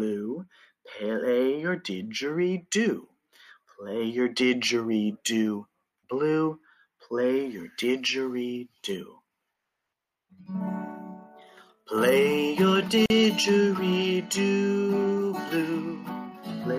Blue. Play Your Didgeridoo. Play Your Didgeridoo, Blue. Play Your Didgeridoo. Play your didgeridoo blue. Play